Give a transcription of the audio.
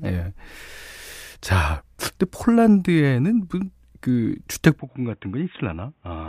예. 자, 근데 폴란드에는 그 주택 복권 같은 건 있을라나? 아.